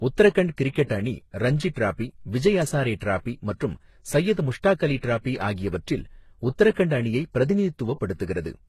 Uttarakhand cricket அணி Ranji trophy, Vijay Hazare trophy மற்றும் Syed Mushtaq Ali trophy ஆகியவற்றில் உத்தரகண்ட் அணியை பிரதிநிதித்துவப்படுத்துகிறது.